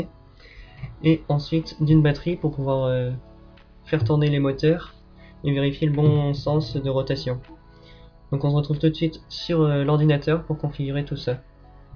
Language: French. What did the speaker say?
et ensuite d'une batterie pour pouvoir euh, faire tourner les moteurs et vérifier le bon sens de rotation. Donc on se retrouve tout de suite sur euh, l'ordinateur pour configurer tout ça.